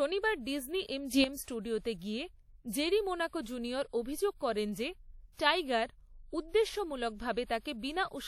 শনিবার Disney MGM স্টুডিওতে গিয়ে জেরি মোনাকো জুনিয়র অভিযোগ করেন যে টাইগার উদ্দেশ্যমূলকভাবে তাকে বিনা